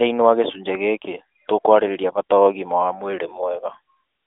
Thĩinĩ wa gĩcunjĩ gĩkĩ, tũkwarĩrĩria bata wa ũgima wa mwĩrĩ mwega